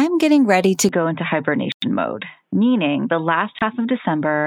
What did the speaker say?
getting ready to go into hibernation mode, meaning the last half of December,